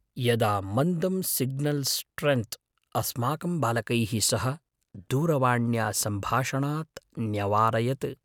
यदा मन्दं signal strength अस्माकं बालकैः सह दूरवाण्या सम्भाषणात् न्यवारयत्,